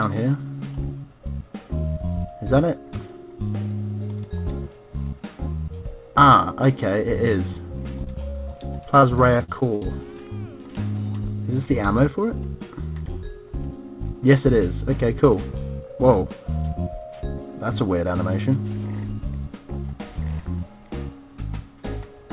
down here? Is that it? Ah, okay, it is. PlasRail core. Is this the ammo for it? Yes, it is. Okay, cool. Whoa. That's a weird animation.